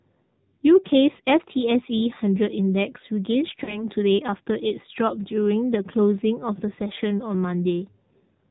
UK's F T S E Hundred Index regained strength today after its drop during the closing of the session on Monday